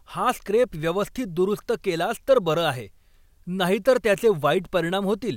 हा स्क्रेप व्यवस्थित दुरुस्त केलास तर बरं आहे, नाहीतर त्याचे वाईट परिणाम होतील!